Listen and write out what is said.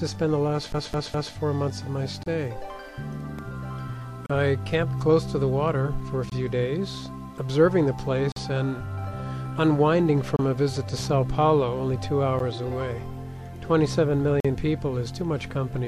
to spend the last four months of my stay. I camped close to the water for a few days, observing the place and unwinding from a visit to Sao Paulo, only two hours away. 27 million people is too much company